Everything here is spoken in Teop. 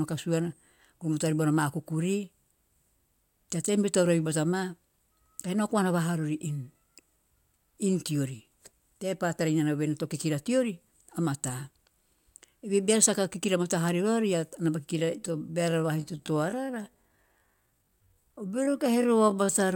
kauana, gono batai bona maa kukuri. Tea taem be tauravi bata maa, kahi nao komana vaha rori inu teori. Tae pa tara inana ven a too kikira teori a mataa. Evehe bean sa kikira vamataa haa ri raori a naaba kikira te ge eara a naaba to vahito toa rori, o bero kahi rova batari